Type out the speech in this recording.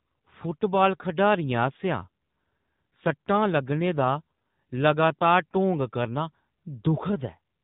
Football खढारियें आसेआ सट्टां लग्गने दा लगातार ढोंग करना दुखद ऐ।